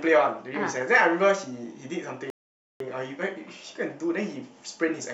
play one during recess then I remember he he did something or you oh eh he go and do then he sprain his